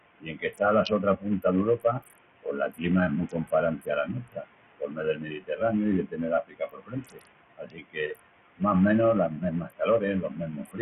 i enque está ala sotra punta d'Uropa pos la clima es mu comparanti ala nuestra por mé del Mediterraniu i de tenel África por frenti. Assinque más menus las mesmas caloris, los mesmus